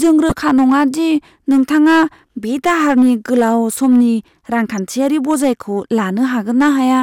जों रोखा नङा दि नोंथाङा बे दाहारनि गोलाव समनि रांखान्थियारि बजायखौ लानो हागोन ना हाया।